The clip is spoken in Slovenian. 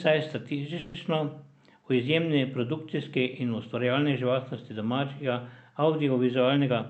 vsaj statistično, o izjemni produkcijski in ustvarjalni živahnosti domačega avdiovizualnega